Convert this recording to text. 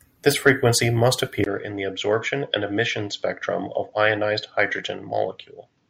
This frequency must appear in the absorption and emission spectrum of ionized hydrogen molecule.